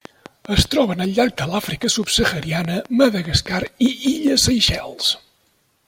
Es troben al llarg de l'Àfrica subsahariana, Madagascar i illes Seychelles.